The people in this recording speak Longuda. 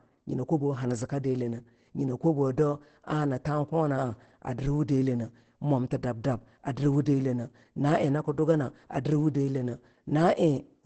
kobo a han zika deleh ne nyina kobo daw ana tan kona a dirwu deleh ne. na en haki dugana a dirwudelenhne na en na en